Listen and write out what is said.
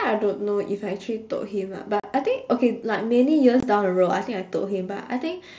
I don't know if I actually told him lah but I think okay like many years down the road I think I told him but I think